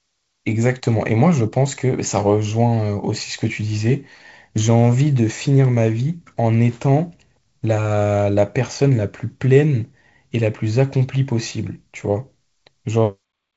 Exactement. Et moi, je pense que ça rejoint euh, aussi ce que tu disais. J'ai envie de finir ma vie en étant la, la personne la plus pleine et la plus accomplie possible, tu vois. Genre,